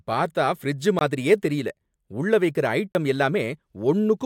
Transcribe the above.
பார்த்தா ஃபிரிட்ஜ் மாதிரியே தெரியல! உள்ள வைக்கிற ஐட்டம் எல்லாமே ஒன்னுக்கும்